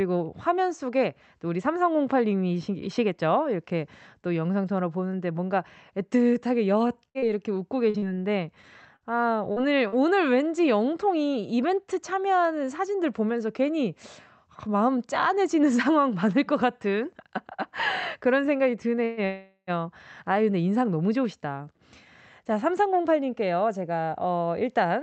그리고 화면 속에 또 우리 3308님이시겠죠? 이렇게 또 영상통화로 보는데 뭔가 애틋하게 옅게 이렇게 웃고 계시는데 아, 오늘, 오늘 왠지 영통이 이벤트 참여하는 사진들 보면서 괜히 그 마음 짠해지는 상황 많을 것 같은 그런 생각이 드네요. 아유, 근데 인상 너무 좋으시다. 자, 3308님께요. 제가, 어, 일단,